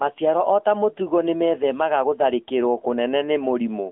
maciaro ota mũtugo nĩmethemaga gũtharĩkĩrwo kũnene nĩ mĩrimũ